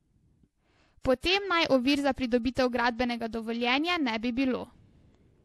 Potem naj ovir za pridobitev gradbenega dovoljenja ne bi bilo.